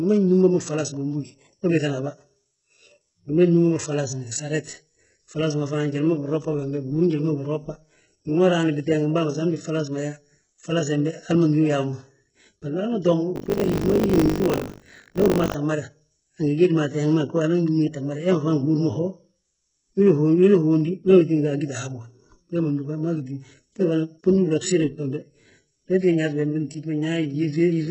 ma nnúm bommu gfalasi bombogi, bâbiiŧana bà, bi ma nnúm bommu gfalas ngi gsaret. Falas ma fana njali ma binros bà bembe, bihúri njali ma binros bà, wi ma raani biteengin bàa ma samindi gfalas ma yaaŧ, falas hembe. Hali ma ngu yaa mo, ndi hal ma too mo ubbiiŧa yíŧi ma wooye, nda ahúri mo aa tta mada, angi gédi mo ateengi hala ma ngi bo ii tta mada hemma fana ngi húr mo ho wili uhondi wee tinga agiti habo. Wee ma ndúba, mma bembe, ɓuni glo bsiri bembe, wee ti nyaate bembe ntíiti ma gyíŧe, yíŧoo